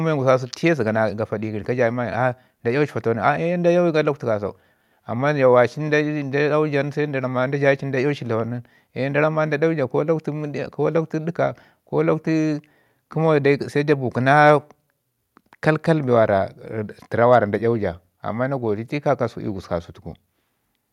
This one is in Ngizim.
tiye zəgana gafa ɗi yəri ka jayi mayim ma ci ndu iyawuci gafa tawan nin a nda iyawayu lakwtu kasau. Amman ja waci nda iyuwa jan nda jayi ci nda iyawu ci fatawan nin a da ramma da iyawu ja lakwtu mutu ƙo kəmə dai sai da bukina kaikai bee wara təra mi nda iyawu ja. Amma na godetu ii kakasəku gusku ka su tuku